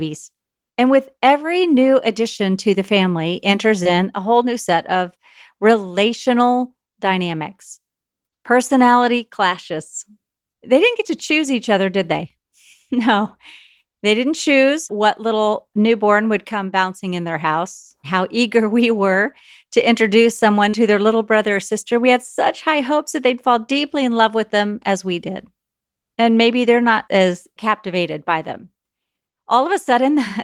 babies. And with every new addition to the family, enters in a whole new set of relational dynamics, personality clashes. They didn't get to choose each other, did they? No. They didn't choose what little newborn would come bouncing in their house, how eager we were to introduce someone to their little brother or sister. We had such high hopes that they'd fall deeply in love with them as we did. And maybe they're not as captivated by them. All of a sudden,